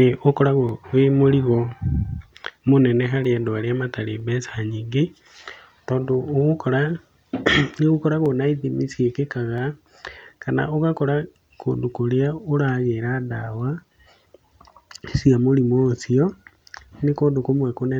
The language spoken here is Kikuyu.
nĩ ũkoragwo wĩ mũrigo mũnene harĩ andũ arĩa matarĩ mbeca nyingĩ, tondũ ũgũkora nĩgũkoragwo na ithimi ciĩkĩkaga, kana ũgakora kũndũ kũrĩa ũragĩra ndawa cia mũrimũ ũcio nĩ kũndũ kũmwe kũnene